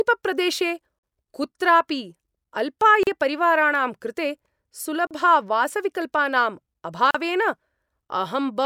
समीपप्रदेशे कुत्रापि अल्पायपरिवाराणां कृते सुलभावासविकल्पानाम् अभावेन अहं